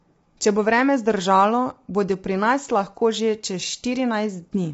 Če bo vreme zdržalo, bodo pri nas lahko že čez štirinajst dni.